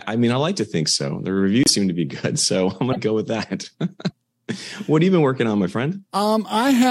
I mean, I like to think so. The reviews seem to be good, so I'm going go with that. what have you been working on, my friend? Um, I